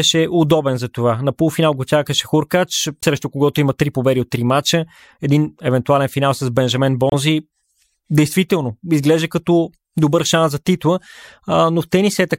беше удобен за това. На полуфинал го чакаше Хуркач, срещу когото има три победи от три мача. Един евентуален финал с Бенджамен Бонзи. Действително, изглежда като добър шанс за титла, а, но в тенис е